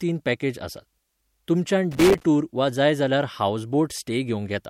तीन पॅकेज आसात. तुमच्यान डॅ टूर वा जाय जाल्यार हावज बोट स्टे घेवंक येता.